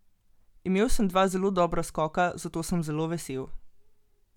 Imel sem dva zelo dobra skoka, zato sem zelo vesel.